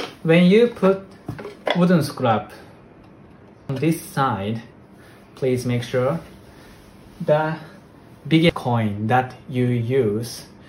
when you put wooden scrap this side please make sure the biggest coin that you use